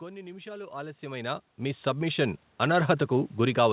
కొన్ని నిమిషాలు ఆలస్యమైనా, మీ సబ్మిషన్ అనర్హతకు గురి కావొచ్చు.